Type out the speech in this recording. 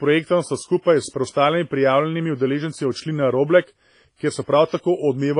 projektom so skupaj s preostalimi prijavljenimi udeleženci odšli na Roblek, kjer so prav tako odmevale